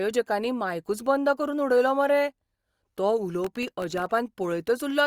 आयोजकांनी मायकूच बंद करून उडयलो मरे, तो उलोवपी अजापान पळयतच उल्लो